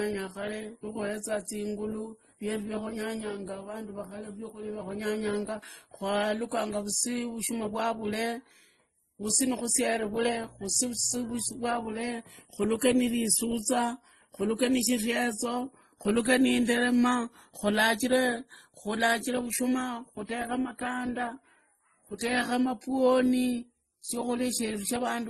kwanyanya khare, vyakueza zinguli, kwaluganga vasi, vushama vwavule, vusi, nirihusiere vule, kusii vusi vwavule, khuruge nirisuza, khuruge nishirezo, khuruge ni indirema khulajile rushumu khuteke maganda, khuteghe mabwoni, shikuria sheru sha randu